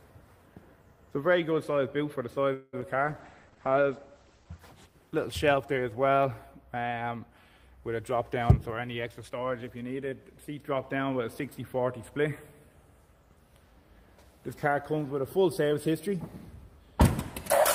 a very good size boot for the size of the car. Has little shelf there as well. Um, with a drop down for any extra storage if you need it. Seat drop down with a 60-40 split. This car comes with a full service history.